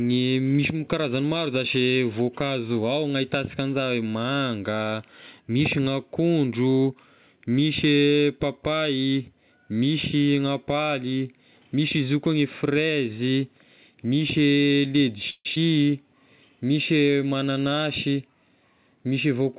Ny misy m- karazagny maro zashy e voankazo, ao ny ahitansika ny za hoe manga, misy gne akondro, misy e papay, misy gn'ampaly, misy izy io koa gne fraise ih, misy ledsy, misy e magnanasy, misy avao